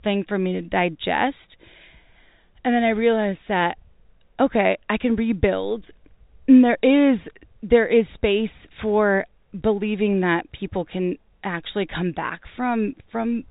thing for me to digest. And then I realized that, okay, I can rebuild. And there is there is space for believing that people can actually come back from from